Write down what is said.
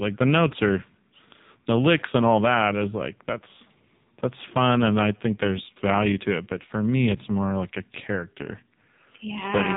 Like the notes are the licks and all that is like that's that's fun and I think there's value to it, but for me it's more like a character yeah. study.